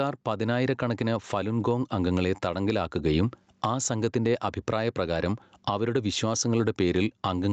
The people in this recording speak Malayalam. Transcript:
പതിനായിരക്കണക്കിന് ഫലുൻ ഗോങ് അംഗങ്ങളെ തടങ്കലിലാക്കുകയും ആ സംഘത്തിൻ്റെ അഭിപ്രായ പ്രകാരം അവരുടെ വിശ്വാസങ്ങളുടെ പേരിൽ അംഗങ്ങളെ